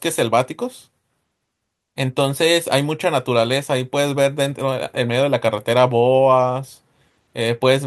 selváticos. Entonces hay mucha naturaleza. Ahí puedes ver dentro, en medio de la carretera boas, eh, puedes